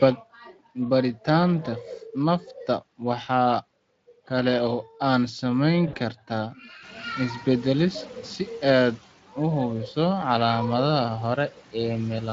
Baadhitaanada Nafta Waxa kale oo aad samayn kartaa is-baadhis si aad u hubiso calaamadaha hore ee